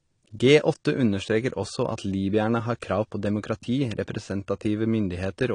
G8 understreker også at libyerne har krav på demokrati, representative myndigheter